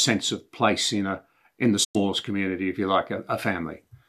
sense of place in a in the smallest community, if you like, a, a family.